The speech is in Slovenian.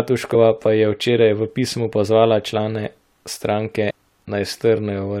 Bratuškova pa je včeraj v pismu pozvala člane stranke, naj strnejo